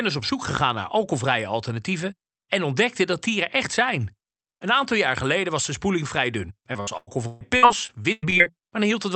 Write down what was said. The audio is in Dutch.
dus op zoek gegaan naar alcoholvrije alternatieven en ontdekte dat die er echt zijn. Een aantal jaar geleden was de spoeling vrij dun. Er was alcoholvrij pils, wit bier, maar dan hield het